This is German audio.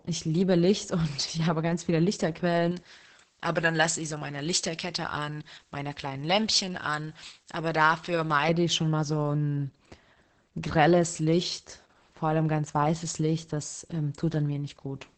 ich liebe Licht und ich habe ganz viele Lichterquellen. Aber dann lasse ich so meine Lichterkette an, meine kleinen Lämpchen an. Aber dafür meide ich schon mal so ein grelles Licht, vor allem ganz weißes Licht. Das ähm, tut dann mir nicht gut.